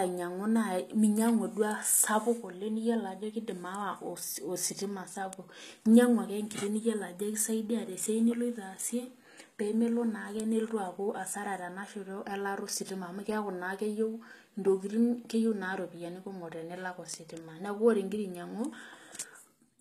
ainyangu naa ninyangu duo esapuk oleng niyiolo ajo keidim aawa ositima sapuk ,inyangu ake enkiti niyiolo ajo ekisaidia tesiai niloito asie ,pee melo naake nelotu aaku asara tenashoto elaata ositima amu keeku naa keyieu ropiyiani kumok tenilak ositima ,neeku ore ingira ainyangu